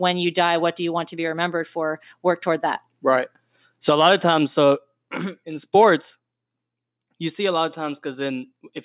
when you die, what do you want to be remembered for? Work toward that. Right. So a lot of times, so in sports, you see a lot of times because in if